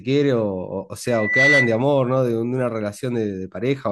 quiere, o, o- o sea, o que hablan de amor, ¿no? De, un- de una relación de, de pareja o